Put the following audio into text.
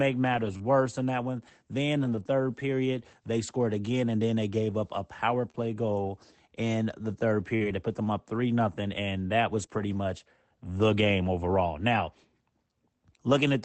make matters worse in that one, then in the third period, they scored again and then they gave up a power play goal in the third period to put them up 3 nothing. And that was pretty much the game overall. Now, looking at